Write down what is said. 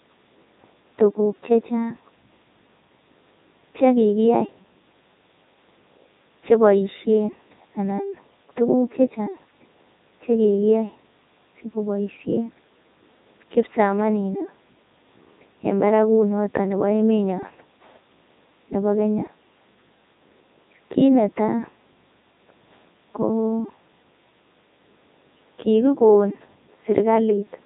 tuguk chechang chekikiyai cheboisien ana tuguk chechang chekikiyai sikoboisien kipsomaninik en barakut noton nebo emenyon nebo Kenya. Kit netaa ko kikikon serkalit